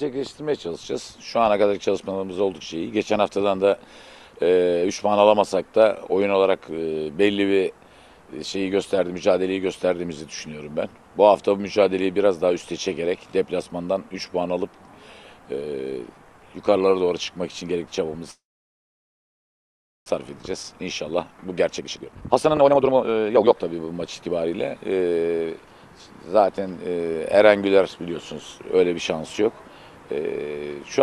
gerçekleştirmeye çalışacağız. Şu ana kadar çalışmalarımız oldukça iyi. Geçen haftadan da 3 e, puan alamasak da oyun olarak e, belli bir e, şeyi gösterdi, mücadeleyi gösterdiğimizi düşünüyorum ben. Bu hafta bu mücadeleyi biraz daha üste çekerek deplasmandan 3 puan alıp e, yukarılara doğru çıkmak için gerekli çabamızı sarf edeceğiz. İnşallah bu gerçekleşir diyorum. Hasan'ın oynama durumu e, yok yok tabii bu maç itibariyle. E, zaten e, Eren Güler biliyorsunuz öyle bir şansı yok. E, şu